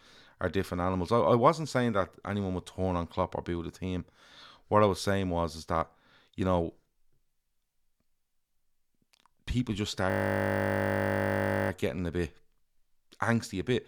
are different animals. I, I wasn't saying that anyone would turn on Klopp or build a team. What I was saying was is that you know people just start getting a bit angsty, a bit.